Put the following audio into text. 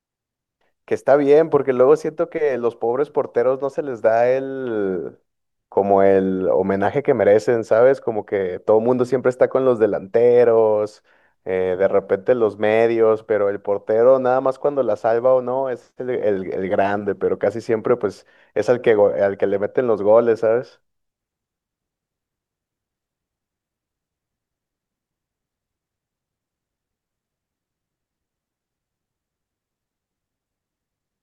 Que está bien, porque luego siento que los pobres porteros no se les da el, como el homenaje que merecen, ¿sabes? Como que todo el mundo siempre está con los delanteros, eh, de repente los medios, pero el portero nada más cuando la salva o no es el, el- el grande, pero casi siempre pues es al que, go- al que le meten los goles, ¿sabes?